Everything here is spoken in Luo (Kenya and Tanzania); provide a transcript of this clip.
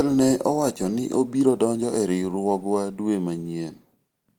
ne owacho ni obiro donjo e riwruogwa dwa manyien